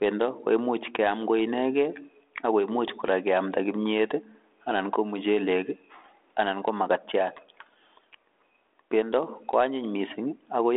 bendo koimuch keam ko inekei ako imuch kora keamda kimiet ii anan ko muchelek ii anan ko makatiat, bendo koa anyiny mising ako